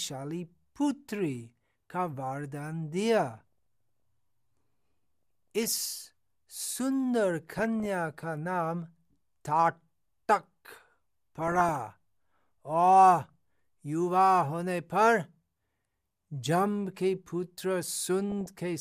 पुत्री का वरदान दिया इस सुंदर कन्या का नाम ताटक पड़ा और युवा होने पर जम के पुत्र सुंद के